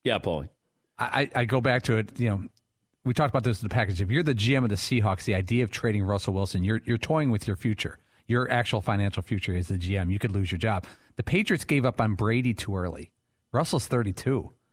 Yeah, Paulie. I, I go back to it. You know, we talked about this in the package. If you're the GM of the Seahawks, the idea of trading Russell Wilson, you're you're toying with your future. Your actual financial future as the GM. You could lose your job. The Patriots gave up on Brady too early. Russell's 32.